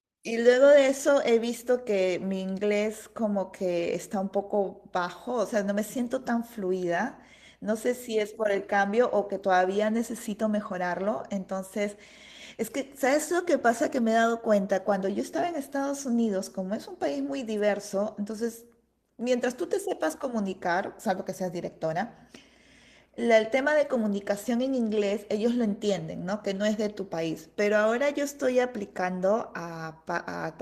y luego de eso he visto que mi inglés como que está un poco bajo, o sea, no me siento tan fluida. No sé si es por el cambio o que todavía necesito mejorarlo. Entonces, es que, ¿sabes lo que pasa? Que me he dado cuenta, cuando yo estaba en Estados Unidos, como es un país muy diverso, entonces, mientras tú te sepas comunicar, salvo que seas directora, la- el tema de comunicación en inglés, ellos lo entienden, ¿no? Que no es de tu país. Pero ahora yo estoy aplicando a, pa- a-